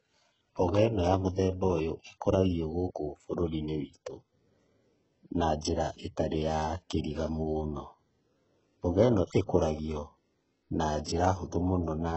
Mboga ĩno ya mũthemba ũyũ, ĩkũragio gũkũ bũrurinĩ witũ, na njĩra ĩtarĩ ya kĩriga mũno. Mboga ĩno ĩkũragio na njĩra hũthũ mũno na